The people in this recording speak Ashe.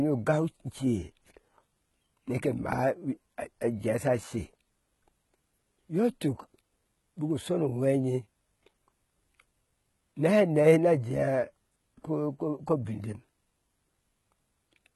no gau ce nike emaa a a jea sha she yɔtuk buku ushonu uwhe enye nɛhe nɛhe na jea ko ko ko bindim